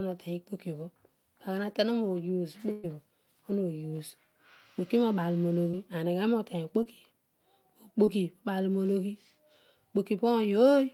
oteny na